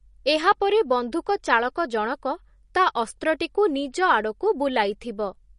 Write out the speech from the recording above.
ଏହାପରେ ବନ୍ଧୁକଚାଳକ ଜଣକ ତା ଅସ୍ତ୍ରଟିକୁ ନିଜ ଆଡ଼କୁ ବୁଲାଇଥିବ ।